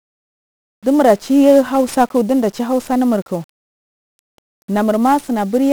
chi hausa knumuk na ɗema oisini aburya